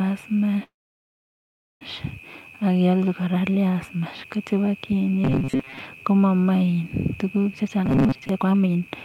mash ak iolchi kora layers mash. Ko chebo kienyeji komomoe tuguk che chang imuch ichek koam